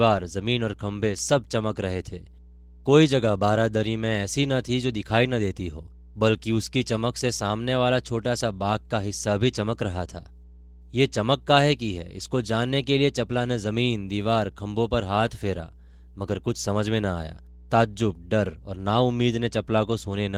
दीवार जमीन और खंभे सब चमक रहे थे कोई जगह बारादरी में ऐसी न थी जो दिखाई न देती हो बल्कि उसकी चमक से सामने वाला छोटा सा बाग का हिस्सा भी चमक रहा था ये चमक काहे की है इसको जानने के लिए चपला ने जमीन दीवार खंभों पर हाथ फेरा मगर कुछ समझ में ना आया ताज्जुब डर और नाउम्मीद ने चपला को सोने न